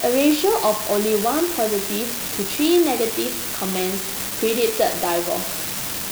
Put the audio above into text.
a ratio of only one positive to three negative comments predicted divorce